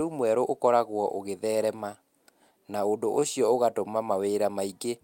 mwerũ ũkoragwo ũgĩtherema, na ũndũ ũcio ũgatũma mawĩra maingĩ